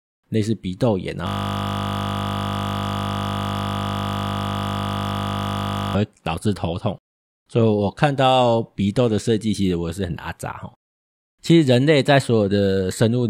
类似鼻窦炎啊，会导致头痛。所以我看到鼻窦的设计，其实我是很阿扎哈。其实人类在所有的生物里